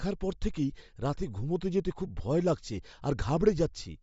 দেখার পর থেকেই রাতে ঘুমোতে যেতে খুব ভয় লাগছে আর ঘাবড়ে যাচ্ছি।